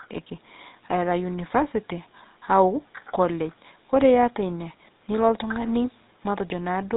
aa era university au college kore iata inia niloo ltung'anii matejo naa duo